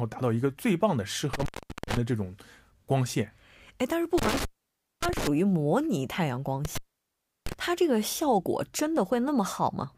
后达到一个最棒的、适合的这种光线。哎，但是不属于模拟太阳光它这个效果真的会那么好吗？